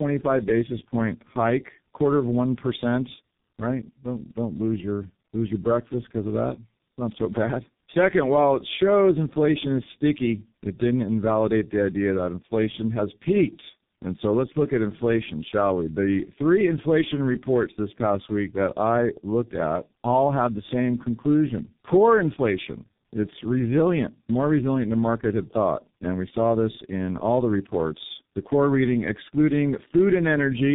25 basis point hike, quarter of one percent. Right? Don't don't lose your lose your breakfast because of that. It's not so bad. Second, while it shows inflation is sticky, it didn't invalidate the idea that inflation has peaked. And so let's look at inflation, shall we? The three inflation reports this past week that I looked at all had the same conclusion core inflation. It's resilient, more resilient than the market had thought. And we saw this in all the reports. The core reading, excluding food and energy,